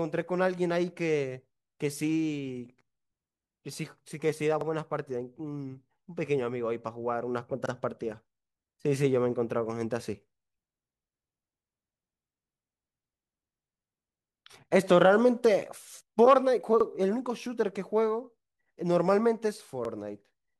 encontré con alguien ahí que, que sí, que sí, sí que sí da buenas partidas. Un, un pequeño amigo ahí para jugar unas cuantas partidas. Sí, sí, yo me he encontrado con gente así. Esto realmente, Fortnite, jue- el único shooter que juego eh, normalmente es Fortnite.